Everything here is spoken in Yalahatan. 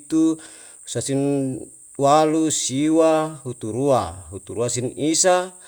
itu husa sin walu siwa hutu rua. hutu rua sin isa